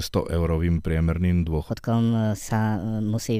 600 eurovým priemerným dôchodkom sa musí